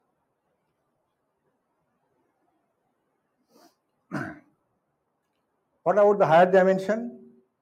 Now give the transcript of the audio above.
What about the higher dimension?